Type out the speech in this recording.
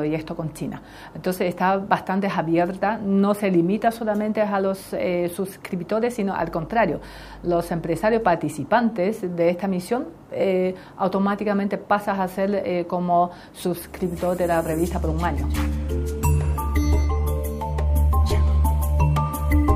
proyecto con China. Entonces está bastante abierta, no se limita solamente a los eh, suscriptores, sino al contrario, los empresarios participantes de esta misión eh, automáticamente pasan a ser eh, como suscriptor de la revista por un año.